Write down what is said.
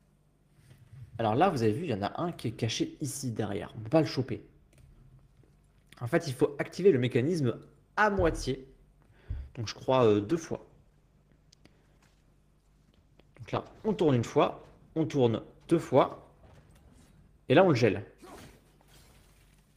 Alors là, vous avez vu, il y en a un qui est caché ici derrière. On ne peut pas le choper. En fait, il faut activer le mécanisme à moitié donc je crois euh, deux fois. Donc là, on tourne une fois, on tourne deux fois, et là on le gèle.